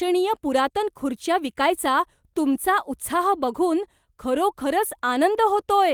लक्षणीय पुरातन खुर्च्या विकायचा तुमचा उत्साह बघून खरोखरच आनंद होतोय.